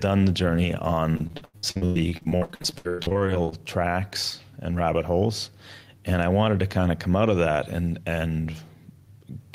done the journey on some of the more conspiratorial tracks and rabbit holes, and I wanted to kind of come out of that and and